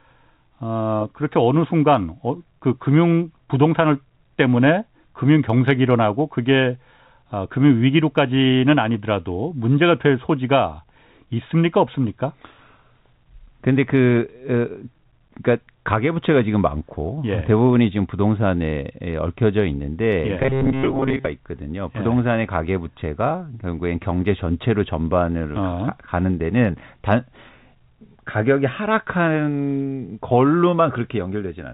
어, 그렇게 어느 순간 어, 그 금융 부동산을 때문에 금융 경색이 일어나고 그게 어, 금융 위기로까지는 아니더라도 문제가 될 소지가 있습니까 없습니까? 근데 그 어, 그러니까 가계부채가 지금 많고 예. 대부분이 지금 부동산에 얽혀져 있는데 예. 그러니까 연결고리가 있거든요. 예. 부동산의 예. 가계부채가 결국엔 경제 전체로 전반으로 어. 가, 는 데는 단 가격이 하락하는 걸로만 그렇게 연결되지는